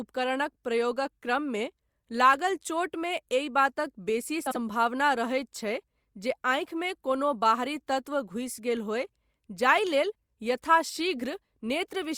उपकरणक प्रयोगक क्रममे लागल चोटमे एहि बातक बेसी सम्भावना रहैत छै जे आँखिमे कोनो बाहरी तत्व घुसि गेल होय जाहि लेल यथाशीघ्र